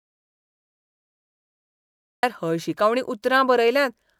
म्हळ्यार हळशिकावणीं उतरां बरयल्यांत